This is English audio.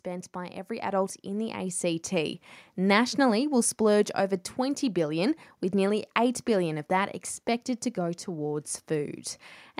spent by every adult in the ACT. Nationally, will splurge over 20 billion, with nearly 8 billion of that expected to go towards food.